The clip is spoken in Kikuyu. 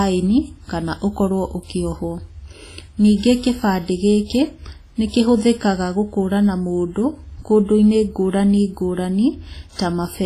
baĩni kana ũkorwo ũkĩohwo. Ningĩ kĩbandĩ gĩkĩ nĩ kĩhũthĩkaga gũkũrana mũndũ kũndũ-inĩ ngũrani ngũrani, ta